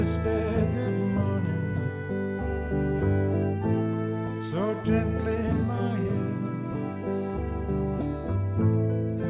whisper good morning so gently in my ear.